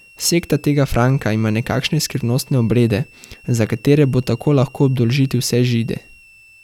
Sekta tega Franka ima nekakšne skrivnostne obrede, za katere bo tako lahko obdolžiti vse Žide.